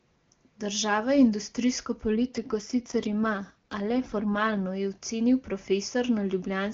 Država industrijsko politiko sicer ima, a le formalno, je ocenil profesor na ljubljanski